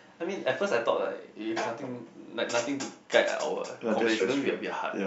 I mean at first I thought like if there's nothing like nothing to guide our conversations because we're a bit hard